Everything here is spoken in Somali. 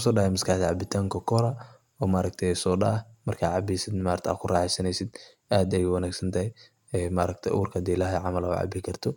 maskaxdeyda waxa kusodacay cabitanka Coke' cola oo maaragte soda ah marka cabeysana ad kuraxaysaneysid aad ayey uwanagsantahay maaragte urka hadi lagahayo camal ucabikarto